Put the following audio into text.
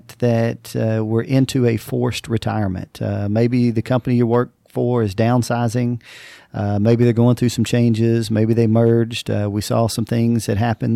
that uh, we're into a forced retirement. Uh, maybe the company you work for is downsizing. Uh, maybe they're going through some changes. Maybe they merged. Uh, we saw some things that happened